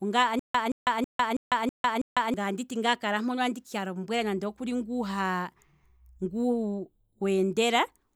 andiku ngaye anditi kala manga mpono manga andika lombwela ngu weendela,